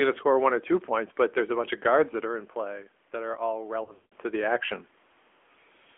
going to score one or two points, but there's a bunch of guards that are in play that are all relevant to the action?